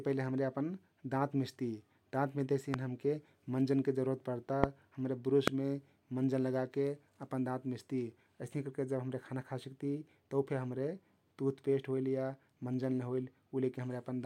पहिले हम्रे अपन दाँत मिस्ती । दाँत हमके मन्जन जरुरत पर्ता । हमरे ब्रुसमे मन्जन लागाके अपन दाँत मिस्ती । अइस्तहिं करके जब हम्रे खाना खा सिक्ती तउ फे हम्रे तुथपेष्ट होइल या मन्जन होइल उ लैके हम्रे अपन